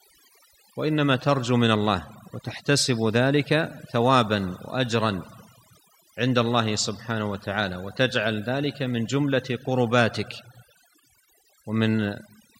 وانما ترجو من الله وتحتسب ذلك ثوابا واجرا عند الله سبحانه وتعالى وتجعل ذلك من جمله قرباتك ومن